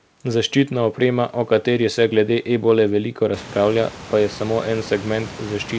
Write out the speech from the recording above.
Zaščitna oprema, o kateri se glede ebole veliko razpravlja, pa je samo en segment zaščite